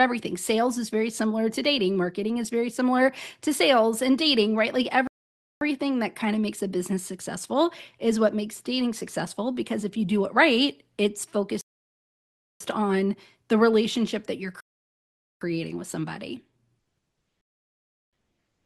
everything. Sales is very similar to dating, marketing is very similar to sales and dating, right? Like everything that kind of makes a business successful is what makes dating successful because if you do it right, it's focused on the relationship that you're creating with somebody.